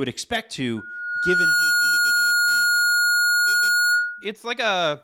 would expect to given his individual talent level. It's it's like a